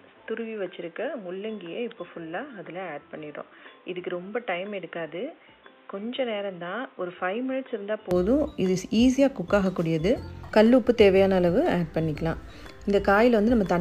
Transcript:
துருவி வச்சுருக்க முள்ளங்கியை இப்போ ஃபுல்லாக அதில் ஆட் பண்ணிடுறோம் இதுக்கு ரொம்ப டைம் எடுக்காது கொஞ்சம் நேரம் தான் ஒரு ஃபைவ் மினிட்ஸ் இருந்தால் போதும் இது ஈஸியாக குக் ஆகக்கூடியது கல் உப்பு தேவையான அளவு ஆட் பண்ணிக்கலாம் இந்த காயில் வந்து நம்ம